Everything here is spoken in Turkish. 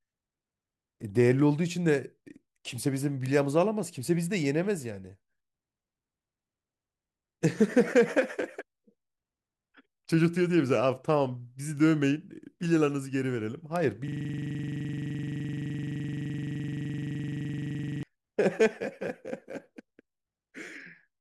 E, değerli olduğu için de kimse bizim bilyamızı alamaz. Kimse bizi de yenemez yani. Çocuk diyor diye bize abi tamam bizi dövmeyin bilyalarınızı geri verelim. Hayır